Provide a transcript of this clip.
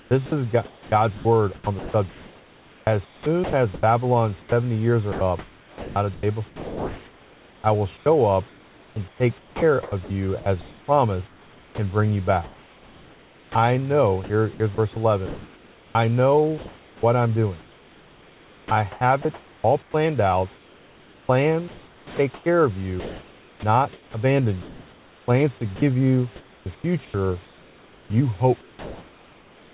This is God's word on the subject. As soon as Babylon's 70 years are up, and not a day before, I will show up and take care of you as promised and bring you back. I know, here, here's verse 11 I know what I'm doing. I have it all planned out plans to take care of you, not abandon you, plans to give you the future you hope for.